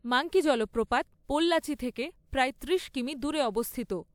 Monkey জলপ্রপাত পোল্লাচি থেকে প্রায় ত্রিশ কিমি দূরে অবস্থিত।